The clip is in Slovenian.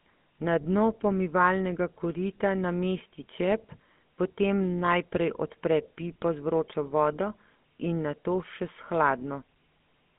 Na dno pomivalnega korita namesti čep, potem najprej odpre pipo z vročo vodo in nato še s hladno.